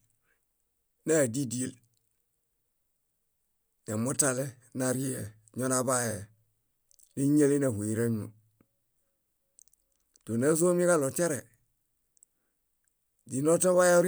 nádidiel. Ñamotale narie, ñonaḃae, néñiale náhuyeraño. Tónazoġaɭo tiare źinotoeḃay